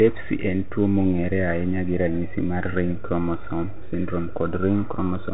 Epilepsy en tuo mong'ere ahinya gi ranyisi mar ring chromosome syndrome kod ring chromosome